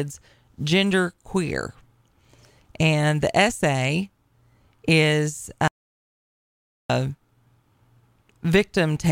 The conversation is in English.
Gender Queer. And the essay is a victim